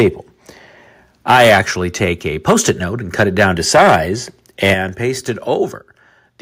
people. I actually take a post it note and cut it down to size and paste it over